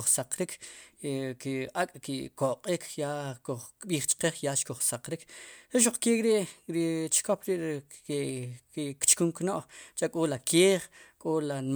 saq rik ke ak'ko'q'iik ya kuj kb'ij chqe ya xkuj saq rik i xuq kek'ri' ri chkop ri, ri kchkun kno'j sicha'k'oli keej, k'oli